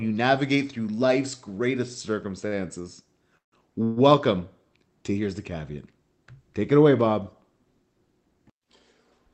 you navigate through life's greatest circumstances. Welcome to Here's the Caveat. Take it away, Bob.